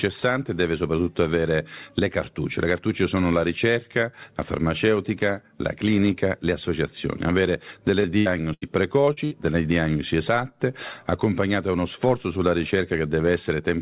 incessante e deve soprattutto avere le cartucce. Le cartucce sono la ricerca, la farmaceutica, la clinica, le associazioni. Avere delle diagnosi precoci, delle diagnosi esatte, accompagnate da uno sforzo sulla ricerca che deve essere